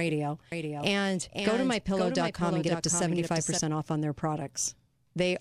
Radio, and go to mypillow.com and get up to 75% off on their products. They